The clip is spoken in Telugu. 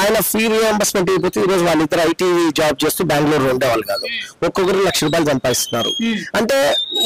ఆయన ఫ్రీ రియంబర్స్మెంట్ అయిపోతే ఈ రోజు ఇద్దరు ఐటీ జాబ్ చేస్తూ బెంగళూరులో ఉండేవాళ్ళు కాదు hmm. ఒక్కొక్కరు లక్ష రూపాయలు సంపాదిస్తున్నారు hmm. అంటే